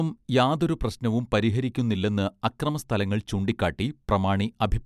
യാതൊരു പ്രശ്നവും പരിഹരിക്കുന്നില്ലെന്ന് അക്രമ സ്ഥലങ്ങൾ ചൂണ്ടിക്കാട്ടി പ്രമാണി